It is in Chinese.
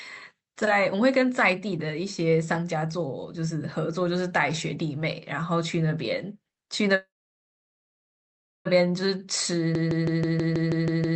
在我们会跟在地的一些商家做就是合作，就是带学弟妹，然后去那边去那边就是吃，